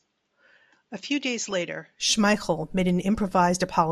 A few days later, Schmeichel made an improvised apology